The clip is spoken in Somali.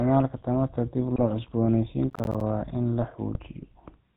isticmaalka tamarta dib loo cusbooneysiin karo waa in la xoojiyo.